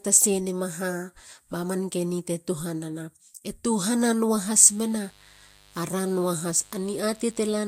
ha. ba man keni te butuna. tuhanana. E tuhana nuahas mena are mua has a niatei te lanama